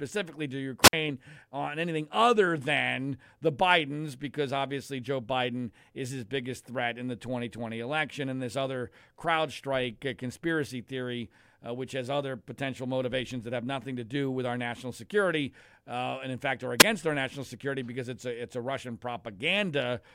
specifically to Ukraine on anything other than the Bidens, because obviously Joe Biden is his biggest threat in the 2020 election. And this other CrowdStrike uh, conspiracy theory uh, which has other potential motivations that have nothing to do with our national security, uh, and in fact are against our national security because it's a it's a Russian propaganda